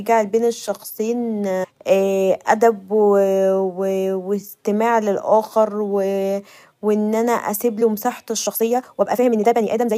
بين الشخصين ادب و استماع للاخر و ان أنا اسيبه له مساحته الشخصيه و ابقي فاهم ان دا بني ادم زيي